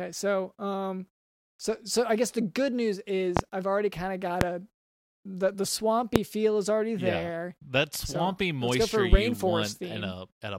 So, um so so I guess the good news is I've already kind of got a the the swampy feel is already there. Yeah. That swampy so moisture you want theme. in a at a